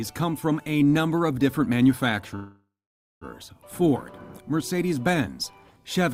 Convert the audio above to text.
come from a number of different manufacturers Ford, Mercedes Benz, Chevy,